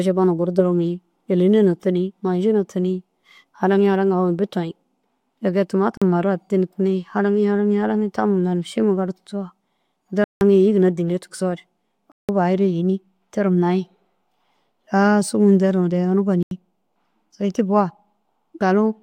cikoo na dogi gîleni na tuni maji na tuni halaŋi awu imbi toyi. Ti kee tumatuma maru addi na tuni halaŋi halaŋi halaŋi tamum ranim šima gali tigisoo duro rani îyi ginna dîrine tigisoore bahire yîni tirim nayi saga sûgu interure unnu goni galu